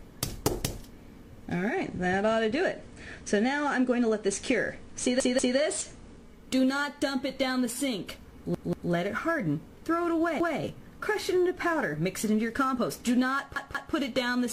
Alright, that ought to do it. So now I'm going to let this cure. See this? Do not dump it down the sink. Let it harden. Throw it away. Crush it into powder. Mix it into your compost. Do not put it down the